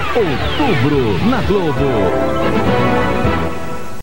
Outubro na Globo.